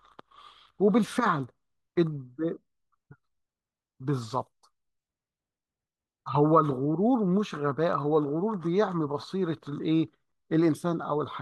وبالفعل اد- بالظبط هو الغرور مش غباء هو الغرور بيعمي بصيره الايه الانسان او